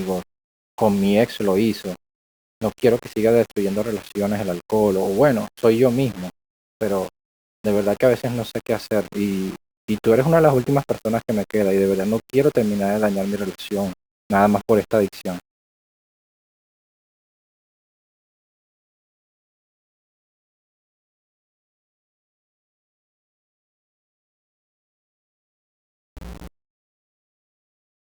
con mi ex lo hizo. No quiero que siga destruyendo relaciones el alcohol, o bueno, soy yo mismo, pero de verdad que a veces no sé qué hacer y, y tú eres una de las últimas personas que me queda y de verdad no quiero terminar de dañar mi relación, nada más por esta adicción.